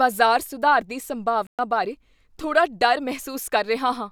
ਬਾਜ਼ਾਰ ਸੁਧਾਰ ਦੀ ਸੰਭਾਵਨਾ ਬਾਰੇ ਥੋੜ੍ਹਾ ਡਰ ਮਹਿਸੂਸ ਕਰ ਰਿਹਾ ਹਾਂ।